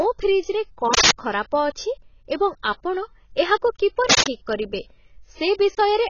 ମୋ ଫ୍ରିଜ୍‌ରେ କ'ଣ ଖରାପ ଅଛି ଏବଂ ଆପଣ ଏହାକୁ କିପରି ଠିକ୍ କରିବେ ସେ ବିଷୟରେ